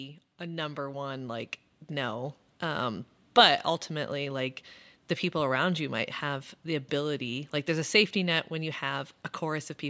a number one like no um but ultimately like the people around you might have the ability like there's a safety net when you have a chorus of